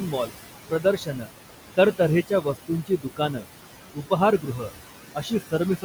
malls, प्रदर्शनं, तरतऱ्हेच्या वस्तूंची दुकानं, उपहारगृहं अशी सरमिसळ